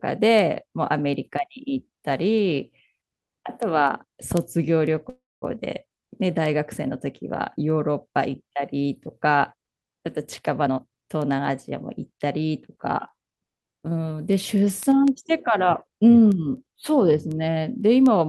かでもうアメリカに行ったり、あとは卒業旅行で、ね、大学生の時はヨーロッパ行ったりとか、ちょっと近場の東南アジアも行ったりとか、うん、で、出産してから、うん、そうですね。で、今はも